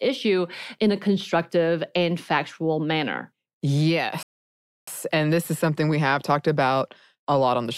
issue in a constructive and factual manner. Yes. And this is something we have talked about a lot on the